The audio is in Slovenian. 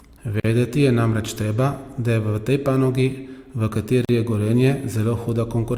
Vedeti je namreč treba, da je v tej panogi, v kateri je Gorenje, zelo huda